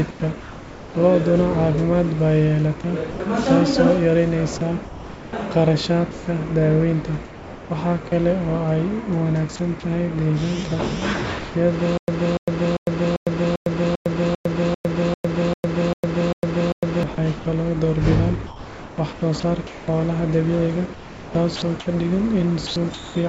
hilibka, lo’duna caafimaad bay yeelataa, taasoo yareyneysa kharashaadka daaweynta. Waxaa kale oo ay u wanaagsan tahay deegaanka, iyadoo waxay kaloo doorbidaan wax-soo-saarka xoolaha dabiiciga ah, taasoo ka dhigan in suuq fiican